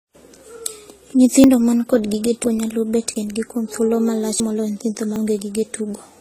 Nyithindo man kod gige tugo nyalo bet kendgi kuom thuolo malach moloyo nyithindo ma onge gi gige tugo.